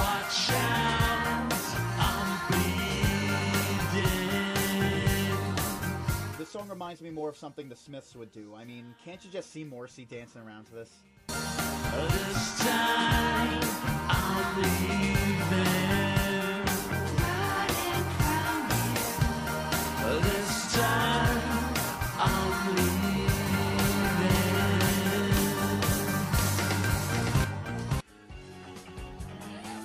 This song reminds me more of something the Smiths would do. I mean, can't you just see Morrissey dancing around to this? this